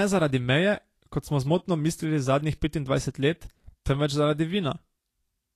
zaradi meje, kot smo zmotno mislili zadnjih petindvajset let, temveč zaradi vina.